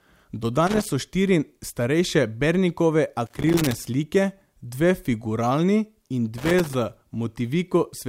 Dodane so štiri starejše Bernikove akrilne slike, dve figuralni in dve z motiviko